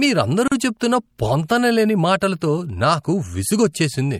మీరందరూ చెప్తున్న పొంతనలేని మాటలతో నాకు విసుగోచ్చేసింది.